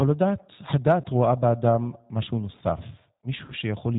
אבל הדעת, הדעת רואה באדם משהו נוסף, מישהו שיכול